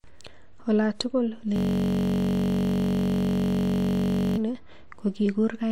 Olatugul chekibune kokikur